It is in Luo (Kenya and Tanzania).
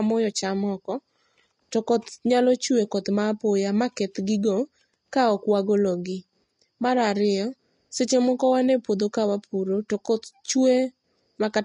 kawamoyo cham oko, to koth chwe koth ma apoya maketh gigo kaok wagologi. Mar ariyo, seche moko wan epuodho ka wapuro to koth chwe makata